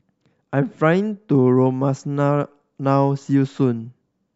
I'm flying to Romania now see you soon